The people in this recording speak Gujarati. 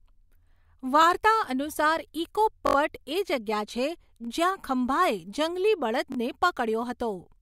વાર્તા અનુસાર ઇકોપ પટ એ જગ્યા છે જ્યાં ખંબાએ જંગલી બળદને પકડ્યો હતો.